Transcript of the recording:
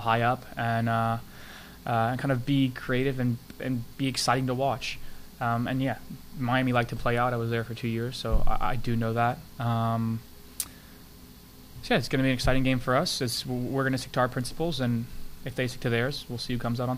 high up and uh, uh, and kind of be creative and and be exciting to watch. Um, and yeah, Miami liked to play out. I was there for two years, so I, I do know that. Um, so yeah, it's going to be an exciting game for us. It's, we're going to stick to our principles, and if they stick to theirs, we'll see who comes out on